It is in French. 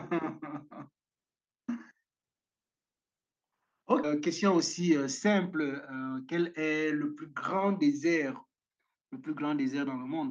Ok, euh, question aussi euh, simple. Euh, quel est le plus grand désert, le plus grand désert dans le monde?